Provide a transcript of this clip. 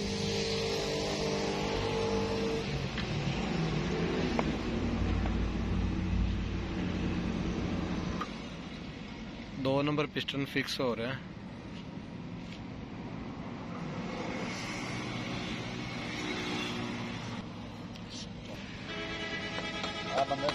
number piston fix हो रहा है